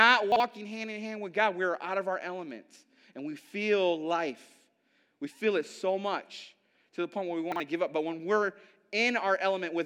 not walking hand in hand with God, we are out of our element, and we feel life. We feel it so much to the point where we want to give up. But when we're in our element with